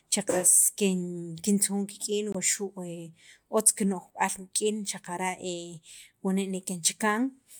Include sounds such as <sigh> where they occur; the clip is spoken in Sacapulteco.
che <noise> qas kintzujun kik'in otz kino'jb'aal wuk'in xaqara' <noise> wani' ne kinchakan